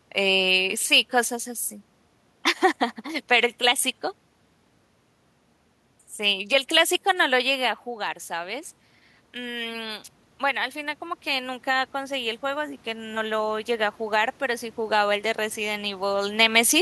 eh, sí, cosas así. Pero el clásico, sí. Yo el clásico no lo llegué a jugar, ¿sabes? Mm, bueno, al final como que nunca conseguí el juego, así que no lo llegué a jugar, pero sí jugaba el de Resident Evil Nemesis.